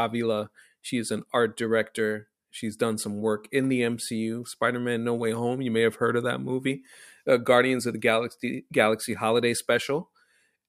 Avila. She is an art director. She's done some work in the MCU, Spider Man No Way Home. You may have heard of that movie, uh, Guardians of the Galaxy, Galaxy Holiday Special.